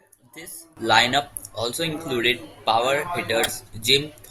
This line-up also included power hitters Jim